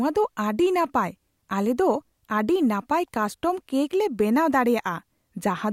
ᱫᱚ ᱟᱹᱰᱤ ᱱᱟᱯᱟᱭ ! ᱟᱞᱮ ᱫᱚ ᱟᱹᱰᱤ ᱱᱟᱯᱟᱭ ᱠᱟᱥᱴᱚᱢ ᱠᱮᱹᱠ ᱞᱮ ᱵᱮᱱᱟᱣ ᱫᱟᱲᱮᱭᱟᱜᱼᱟ ᱡᱟᱦᱟ